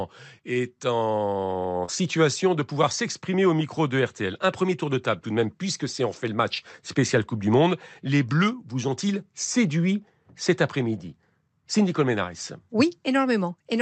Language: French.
est en situation de pouvoir s'exprimer au micro de RTL. Un premier tour de table tout de même puisque c'est en fait le match spécial Coupe du monde. Les Bleus vous ont-ils séduit cet après-midi Cindy Colmenares. Oui, énormément.